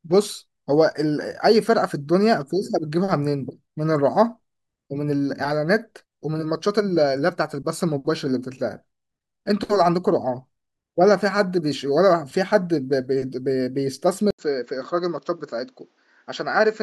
بص هو ال... اي فرقه في الدنيا فلوسها بتجيبها منين بقى؟ من الرعاه ومن الاعلانات ومن الماتشات ال- اللي هي بتاعت البث المباشر اللي بتتلعب انتوا اللي عندكم رعاه ولا في حد بيش... ولا في حد ب... ب... ب... بيستثمر في في اخراج الماتشات بتاعتكم عشان عارف